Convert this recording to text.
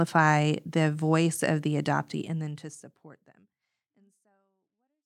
amplify the voice of the adoptee, and then to support them. And mm-hmm. so, what are